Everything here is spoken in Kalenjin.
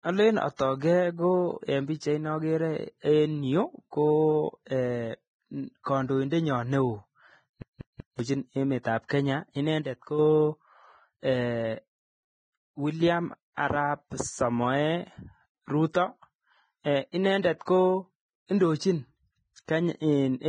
alen atok ee ko eng' pichait neagere en yu ko kandoindetnyo neoo neindochin emet ap kenya, inendet ko William arap samoei ruto. inendet ko indochin